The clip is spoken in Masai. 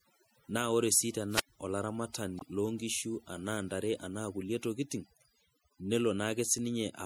ninye.na ore sii tenaa olaramatani loonkishu enaa ntare ena kulie tokiting, nelo naa ake siininye